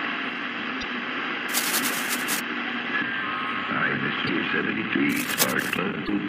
Three Spark Sparta,